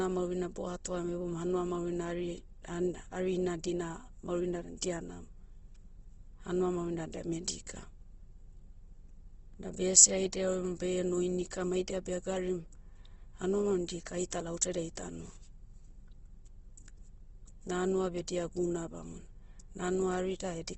maurina boatoam heboum hanua maurina hari, hana- hari ina dina, maurina dan dia namo. Hanua maurina deme dika. Da bese aida erom, baie no inika ma idia beh egarim, hanua maurin dika aitala outside aita noh. Na anua beh dia guna bamona. Na anua arida edika